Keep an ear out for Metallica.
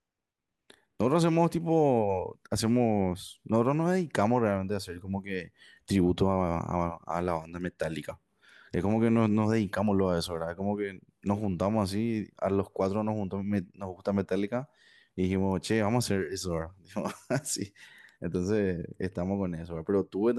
Nosotros hacemos tipo, hacemos, nosotros nos dedicamos realmente a hacer como que tributos a, a- a la banda metálica Es como que nos, nos dedicamos lo a eso, ¿verdad? Es Como que nos juntamos así, a los cuatro nos juntamos, me- nos gusta metallica y dijimos, che, vamos a hacer eso, ¿verdad? Dijimos, así. Entonces estamos con eso, ¿verdad? Pero tuve